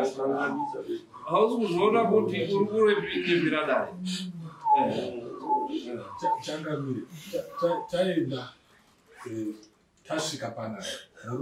hausi kuzviona kuti uri kurepinemira dai eh? changamiri taenda tasvika panaye